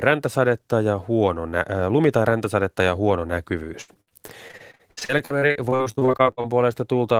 räntäsadetta ja huono, nä- äh, lumi tai räntäsadetta ja huono näkyvyys. Selkämeri voimistuva kaakon puolesta tuulta